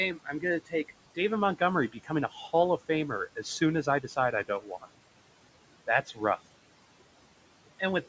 game, I'm going to take David Montgomery becoming a Hall of Famer as soon as I decide I don't want him. That's rough. And with